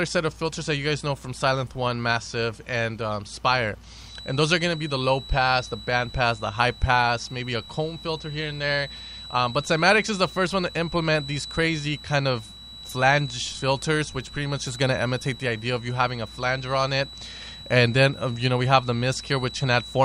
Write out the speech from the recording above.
set of filters that you guys know from Sylenth1, Massive, and um, Spire. And those are going to be the low pass, the band pass, the high pass, maybe a comb filter here and there. Um, but Cymatics is the first one to implement these crazy kind of flange filters, which pretty much is going to imitate the idea of you having a flanger on it. And then, uh, you know, we have the misc here, which can add